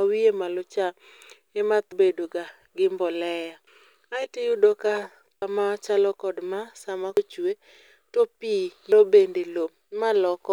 wiye malo cha ema bedo ga gi mbolea. Aeto iyudo ka kama chalo kod ma sama ochwe, to pi bende lowo, ma loko,